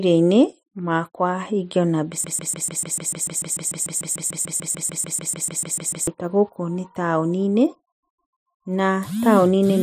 inĩ, makwa ingĩona mbica ta gũkũ nĩ taũni inĩ, na taũni inĩ